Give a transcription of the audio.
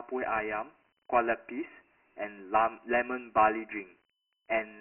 Ayam kue lupis and Lemon Barley Drink and